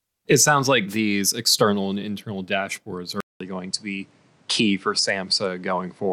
It sounds like these external and internal dashboards are really going to be key for SAMHSA going